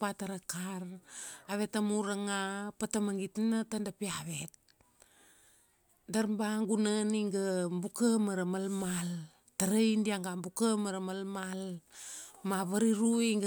tara kar, aveta mur ra nga, pata mangit na tadap iavet. Dar ba gunan iga buka mara malmal. Tarai diaga buka mara malmal, ma variru iga